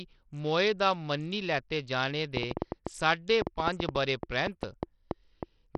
मोए दा मन्नी लैते जाने दे साढे पंज बʼरें परैंत्त,